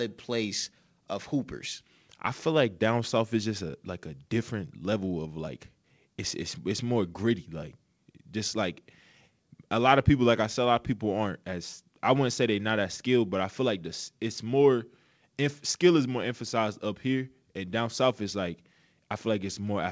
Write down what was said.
place of hoopers. I feel like down south is just a like a different level of like it's it's it's more gritty. Like just like a lot of people, like I said, a lot of people aren't as I wouldn't say they're not as skilled, but I feel like this it's more if skill is more emphasized up here and down south is like I feel like it's more